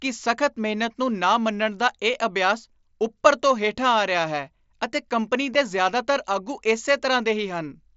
ਕਿ ਸਖ਼ਤ ਮਿਹਨਤ ਨੂੰ ਨਾ ਮੰਨਣ ਦਾ ਇਹ ਅਭਿਆਸ ਉੱਪਰ ਤੋਂ ਹੇਠਾਂ ਆ ਰਿਹਾ ਹੈ ਅਤੇ ਕੰਪਨੀ ਦੇ ਜ਼ਿਆਦਾਤਰ ਆਗੂ ਇਸੇ ਤਰ੍ਹਾਂ ਦੇ ਹੀ ਹਨ।